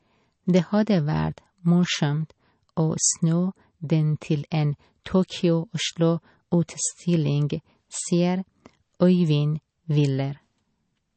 Det hadde vært morsomt å snu den til en "Tokyo-Oslo-utstilling", sier Øyvind Wyller.